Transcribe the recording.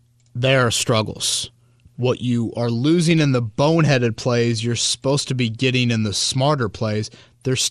there are struggles. What you are losing in the boneheaded plays, you're supposed to be getting in the smarter plays. There's